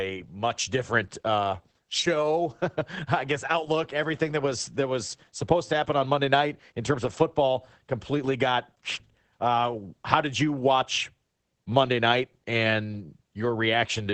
a much different uh, show, I guess outlook. Everything that was that was supposed to happen on Monday night in terms of football completely got. Uh, how did you watch Monday night and your reaction